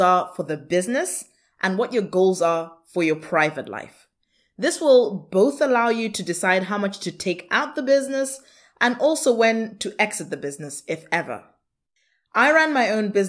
are for the business and what your goals are for your private life. This will both allow you to decide how much to take out the business and also when to exit the business, if ever. I ran my own business